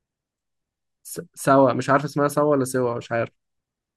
س- سوا مش عارف اسمها سوا ولا سوا مش عارف